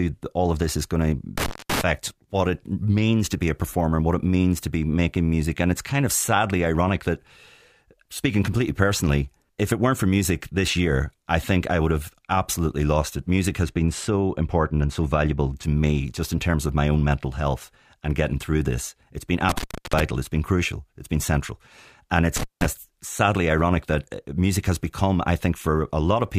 all of this is going to affect what it means to be a performer and what it means to be making music. And it's kind of sadly ironic that, speaking completely personally, if it weren't for music this year, I think I would have absolutely lost it. Music has been so important and so valuable to me, just in terms of my own mental health and getting through this. It's been vital. It's been crucial. It's been central. And it's of sadly ironic that uh, music has become, I think, for a lot of